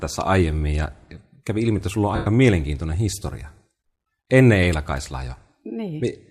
tässä aiemmin ja kävi ilmi, että sulla on aika mielenkiintoinen historia. Ennen eilakaislaa jo. Niin. M-